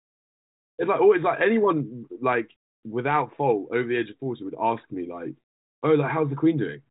it's like always like anyone like without fault over the age of forty would ask me like, oh, like how's the Queen doing?